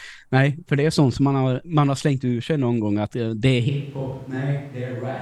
Nej, för det är sånt som man har, man har slängt ur sig någon gång att eh, det är hiphop. Nej, det är rap.